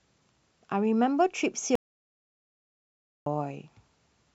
I remember trips here boy